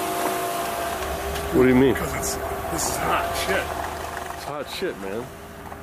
What do you mean? Because it's this is hot shit. It's hot shit, man.